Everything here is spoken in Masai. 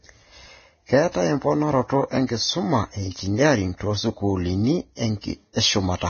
Keetai emponorato enkisuma engineering toosukuulini eshumata